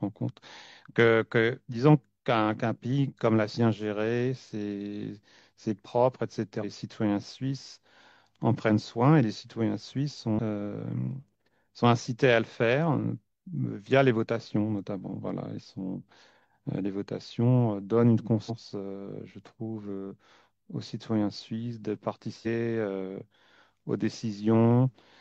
rends compte que, que disons qu'un qu'un pays comme la bien géré, c'est c'est propre, etc. les citoyens suisses en prennent soin et les citoyens suisses sont euh, sont incités à le faire. euh, via les votations notamment voilà ils sont euh, les votations euh, donnent une conscience euh, je trouve euh, aux citoyens suisses de participer euh, aux décisions